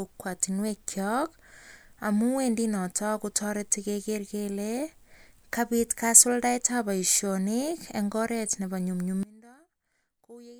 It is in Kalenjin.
kokwatinwek chok amu notok kotoreti keger kele kaisulda boishoni eng oret nebo nyumnyumindo ,kou ye